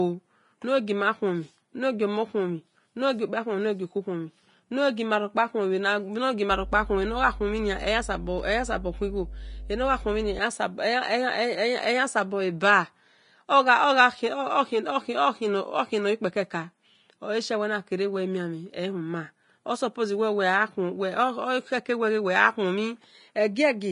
oghe gima khuomhin enogha kuonmhiniaeya saboku igho okhi enogikpekeka oni she emia mhen ehuman o suppose uwe gha khu omhin egie-gie